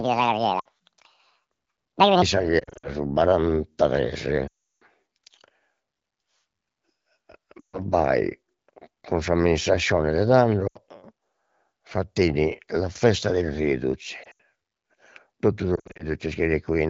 vida sa carriera, daghi fineit sa gherra, su barantatres, babbai cun s'amministrascione de tando, fatteit la festa dei reduci, totu sos reduces chi recuein